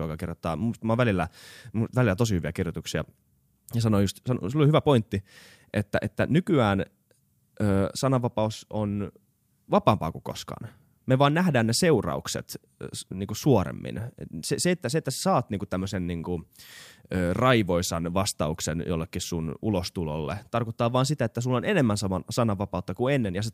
joka kirjoittaa, musta mä oon välillä, välillä tosi hyviä kirjoituksia. Ja sanoi just, sanoi, sulla oli hyvä pointti, että, että nykyään ö, sananvapaus on vapaampaa kuin koskaan me vaan nähdään ne seuraukset niin kuin suoremmin. Se, se, että, se, että sä saat niin kuin tämmöisen niin kuin, raivoisan vastauksen jollekin sun ulostulolle, tarkoittaa vaan sitä, että sulla on enemmän saman, sananvapautta kuin ennen ja se